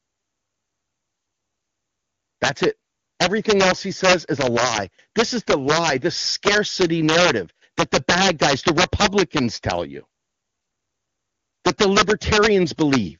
That's it. Everything else he says is a lie. This is the lie, the scarcity narrative that the bad guys, the Republicans tell you, that the libertarians believe,